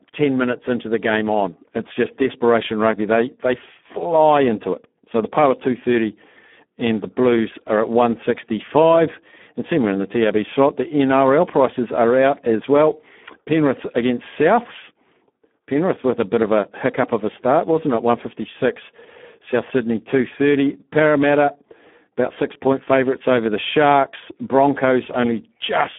10 minutes into the game on. It's just desperation rugby. They, they fly into it. So the Poua 230 and the Blues are at 165. And we're in the TAB slot, the NRL prices are out as well. Penrith against Souths. Penrith with a bit of a hiccup of a start, wasn't it? 156, South Sydney 230. Parramatta, about six point favourites over the Sharks. Broncos only just